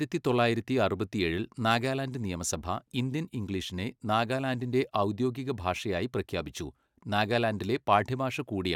ആയിരത്തി തൊള്ളായിരത്തി അറുപത്തിയേഴിൽ നാഗാലാൻഡ് നിയമസഭ ഇന്ത്യൻ ഇംഗ്ലീഷിനെ നാഗാലാൻഡിൻ്റെ ഔദ്യോഗിക ഭാഷയായി പ്രഖ്യാപിച്ചു, നാഗാലാൻഡിലെ പാഠ്യഭാഷ കൂടിയാണത്.